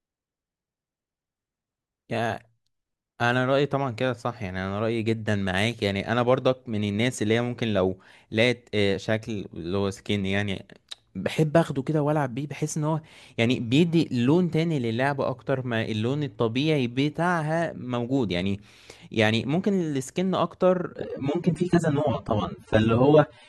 يعني انا رايي طبعا كده صح يعني انا رايي جدا معاك يعني انا برضك من الناس اللي هي ممكن لو لقيت آه، شكل اللي هو سكين يعني بحب اخده كده والعب بيه بحس ان هو يعني بيدي لون تاني للعبه اكتر ما اللون الطبيعي بتاعها موجود يعني يعني ممكن السكن اكتر آه، ممكن في كذا نوع طبعا فاللي هو